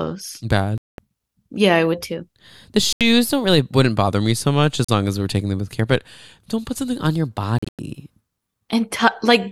clothes? Bad. Yeah, I would too. The shoes don't really wouldn't bother me so much as long as we are taking them with care, but don't put something on your body. And t- like